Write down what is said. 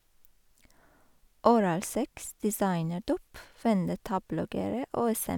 Oralsex, designerdop , vendettabloggere og